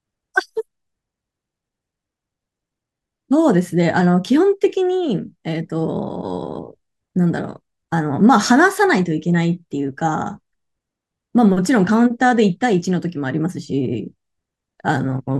そうですね。あの、基本的に、えっと、なんだろう。あの、まあ、話さないといけないっていうか、まあ、もちろんカウンターで1対1の時もありますし、あの、